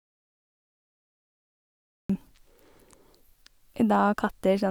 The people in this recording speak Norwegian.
da katter sånn...